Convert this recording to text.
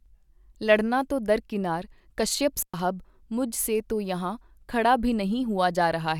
ਲੜਨਾ ਤੋ ਦਰਕੀਨਾਰ, ਕਸ਼ਯਪ ਸਾਹਬ, ਮੁਝ ਸੇ ਤੋ ਯਹਾਂ ਖੜਾ ਭੀ ਨਹੀਂ ਹੂਆ ਜਾ ਰਹਾ